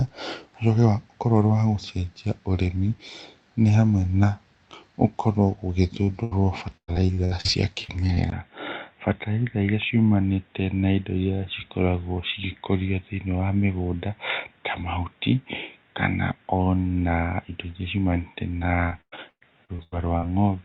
nĩ ũrĩa wa gũkorwo wa gũcenjia ũrĩmi nĩ hamwe na gũkorwo gũgĩthundũrwo bataraitha cia kĩmerera, bataraitha irĩa ciumanĩte na ĩndo iria cikoragwo cigĩkũrio thĩiniĩ wa mĩgũnda ta mahuti, kana ona ĩndo ingĩ ciumanĩte na thumu wa ng'ombe